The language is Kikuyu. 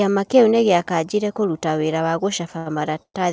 Kĩama kĩu nĩ gĩakanjire kũruta wĩra wa gũcaba maratathi